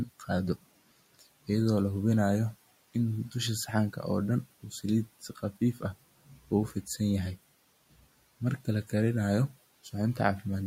qado, iyado lahubinayo in dusha sahanka oo daan uu salid si qafif ah ogugudsanyahay, marka lakarinayo cunta cafimadonka